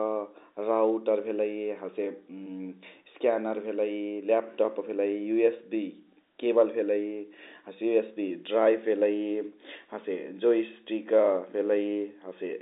राउटर भेलइ । हसे स्क्यानर भेलइ, ल्याप्टप भेलइ । युसबी केबल भेलइ । हसे युसबी ड्राइभ भेलइ । हसे जोए स्टिक भेलइ । हसे